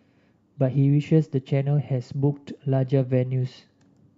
but he wishes the channel has booked larger venues